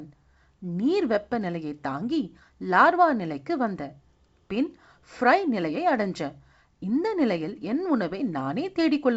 நீர் வெப்பநிலையை தாங்கி லார்வா நிலைக்கு வந்த பின் ஃப்ரை நிலையை அடைஞ்ச இந்த நிலையில் என் உணவை நானே தேடிக்கொள்ள